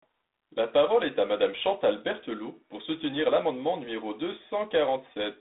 La parole est à Madame Chantal Berthelot, pour soutenir l’amendement numéro deux cent quarante-sept.